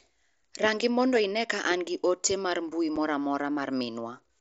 Rang'i mondo ine ka an gi ote mar mbui moro amora mar minwa.